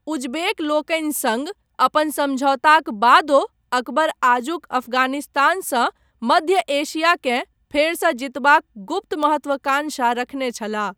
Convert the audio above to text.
उजबेक लोकनि सङ्ग अपन समझौताक बादो अकबर आजुक अफगानिस्तानसँ मध्य एशियाकेँ फेरसँ जीतबाक गुप्त महत्वकांक्षा रखने छलाह।